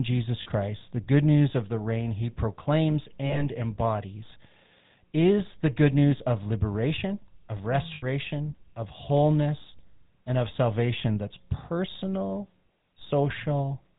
Jesus Christ, the good news of the reign he proclaims and embodies, is the good news of liberation, of restoration, of wholeness, and of salvation that's personal, social,